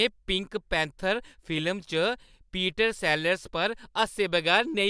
pink Panther फिल्मा च Peter Sellers पर हस्से बगैर नेईं